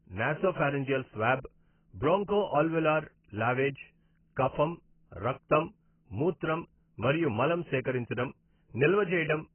nasopharyngeal swab , bronchoalveolar lavage, కఫం, రక్తం, మూత్రం మరియు మలం సేకరించడం, నిల్వ చేయడం